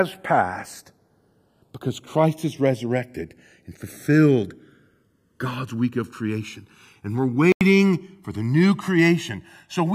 passed because Christ is resurrected and fulfilled God's week of creation. And we're waiting for the new creation. So we